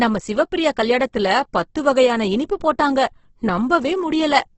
நம்ம சிவப்பிரியா கல்யாணத்துல பத்து வகையான இனிப்பு போட்டாங்க, நம்பவே முடியல!